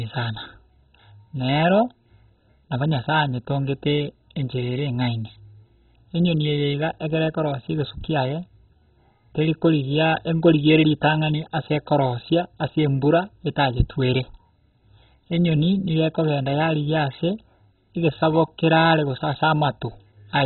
sana, nero, nabo nyasae anyetongete enchera ere eng'aini. Enyoni eye iga ekero ekorosia egesu kiaye, teri korigia enkorigia ere ritang'ani ase ekorosia, ase embura etayetwere, enyoni niga ekogenda yarigia ase egesabo kere are gose ase amato are,